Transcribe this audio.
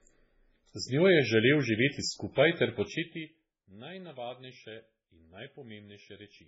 Z njo je želel živeti skupaj ter početi najnavadnejše in najpomembnejše reči.